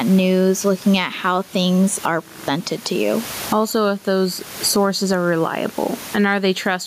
news, looking at how things are presented to you. Also, if those sources are reliable and are they trustworthy?